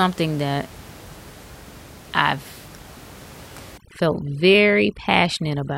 something that I've felt very passionate